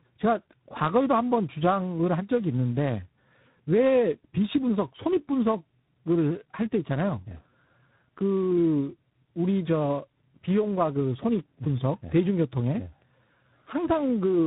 제가 과거에도 한번 주장을 한 적이 있는데 왜비 c 분석, 손익 분석을 할 때 있잖아요. 예. 그 우리 저 비용과 그 손익 네, 분석, 예, 예. 대중교통에 예. 항상 그